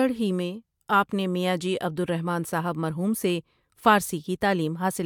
گڑھ ہی میں آپ نے میاں جی عبدالرحمن صاحب مرحوم سے فارسی کی تعلیم حاصل